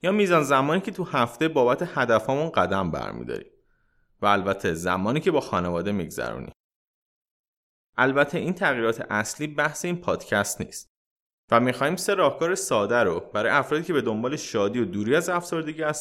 یا میزان زمانی که تو هفته بابت هدفمون قدم برمیداریم و البته زمانی که با خانواده میگذرونیم البته این تغییرات اصلی بحث این پادکست نیست و میخوایم سه راهکار ساده رو برای افرادی که به دنبال شادی و دوری از افسردگی